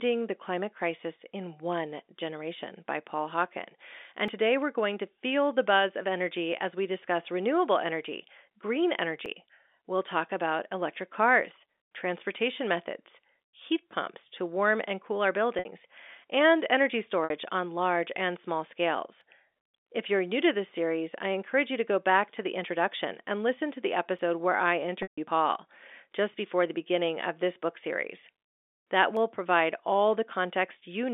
Ending the Climate Crisis in One Generation by Paul Hawken. And today we're going to feel the buzz of energy as we discuss renewable energy, green energy. We'll talk about electric cars, transportation methods, heat pumps to warm and cool our buildings, and energy storage on large and small scales. If you're new to this series, I encourage you to go back to the introduction and listen to the episode where I interview Paul, just before the beginning of this book series that will provide all the context you